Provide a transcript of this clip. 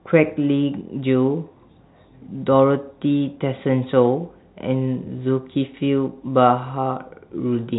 Kwek Leng Joo Dorothy Tessensohn and Zulkifli Baharudin